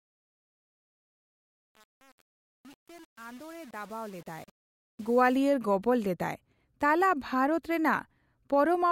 ᱥᱮᱨᱢᱟᱨᱮ ᱤᱞᱛᱩᱛᱢᱤᱥ ᱵᱟᱝᱞᱟ ᱨᱮ ᱢᱤᱫᱴᱟᱝ ᱟᱱᱫᱳᱲ ᱮ ᱫᱟᱵᱟᱣ ᱞᱮᱫᱟᱭ, ᱜᱚᱣᱟᱞᱤᱭᱚᱨ ᱜᱚᱵᱚᱞ ᱞᱮᱫᱟᱭ, ᱛᱟᱞᱟ ᱵᱷᱟᱨᱚᱛ ᱨᱮᱱᱟᱜ ᱯᱚᱨᱚᱢᱟᱣᱟᱜ